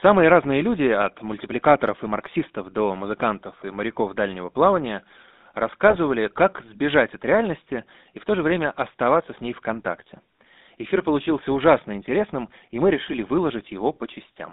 Самые разные люди, от мультипликаторов и марксистов до музыкантов и моряков дальнего плавания, рассказывали, как сбежать от реальности и в то же время оставаться с ней в контакте. Эфир получился ужасно интересным, и мы решили выложить его по частям.